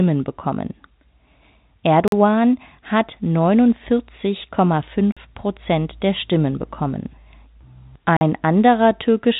bekommen. Erdogan hat 49,5 Prozent der Stimmen bekommen. Ein anderer türkischer